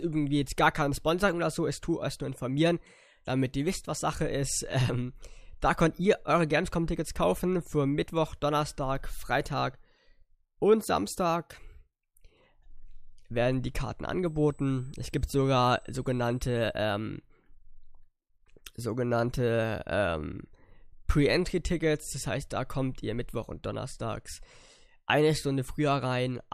irgendwie jetzt gar kein Sponsoring oder so, es tut euch nur informieren, damit ihr wisst, was Sache ist. Ähm, da könnt ihr eure Gamescom-Tickets kaufen für Mittwoch, Donnerstag, Freitag, und Samstag werden die Karten angeboten. Es gibt sogar sogenannte ähm, sogenannte ähm, Pre-Entry-Tickets. Das heißt, da kommt ihr Mittwoch und Donnerstags eine Stunde früher rein